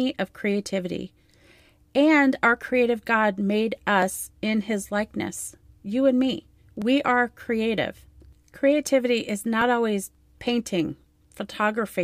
of creativity. And our creative God made us in his likeness, you and me. We are creative. Creativity is not always painting, photography,